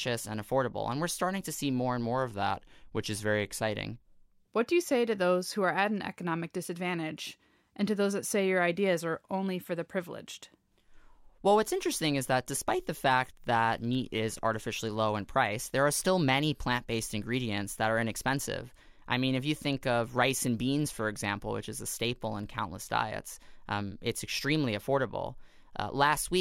and affordable. And we're starting to see more and more of that, which is very exciting. What do you say to those who are at an economic disadvantage and to those that say your ideas are only for the privileged? Well, what's interesting is that despite the fact that meat is artificially low in price, there are still many plant based ingredients that are inexpensive. I mean, if you think of rice and beans, for example, which is a staple in countless diets, um, it's extremely affordable. Uh, last